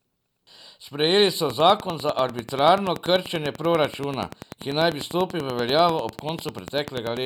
Sprejeli so zakon za arbitrarno krčenje proračuna, ki naj bi stopil v veljavo ob koncu preteklega